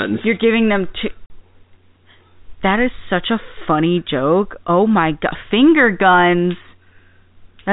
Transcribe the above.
guns. You're giving them to. That is such a funny joke. Oh my god, finger guns.